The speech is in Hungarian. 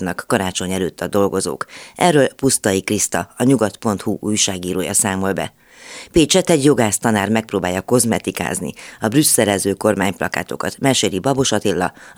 karácsony előtt a dolgozók. Erről Pusztai Kriszta, a nyugat.hu újságírója számol be. Pécset egy jogász tanár megpróbálja kozmetikázni a brüsszelező kormányplakátokat, meséli Babos Attila,